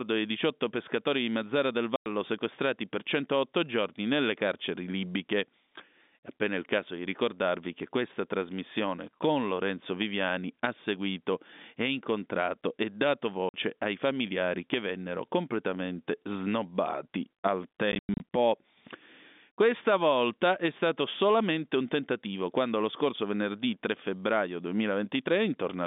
dei 18 pescatori di Mazzara del Vallo sequestrati per 108 giorni nelle carceri libiche appena il caso di ricordarvi che questa trasmissione con Lorenzo Viviani ha seguito e incontrato e dato voce ai familiari che vennero completamente snobbati al tempo. Questa volta è stato solamente un tentativo, quando lo scorso venerdì 3 febbraio 2023, intorno